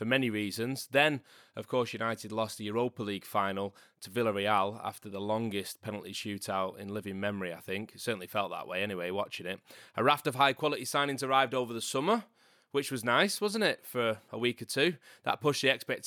many reasons. Then, of course, United lost the Europa League final to Villarreal after the longest penalty shootout in living memory, I think. It certainly felt that way anyway, watching it. A raft of high quality signings arrived over the summer. Which was nice, wasn't it, for a week or two? That pushed the